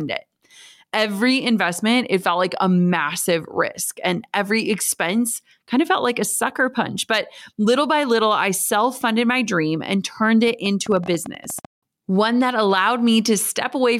it. Every investment, it felt like a massive risk, and every expense kind of felt like a sucker punch. But little by little, I self funded my dream and turned it into a business one that allowed me to step away